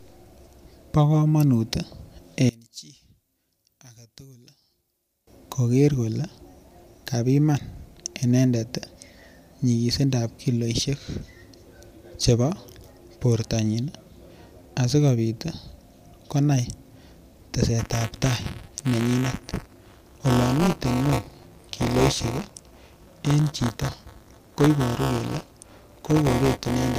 Bo kamanut en chi agetugul koger kole kapiman inendet nyikisindab kilosiek chebo bortanyin asigopit konai tesetab tai nenyinet. Olan miten ngwony kiloisiek en chito ko ibaru kele kogobet inendet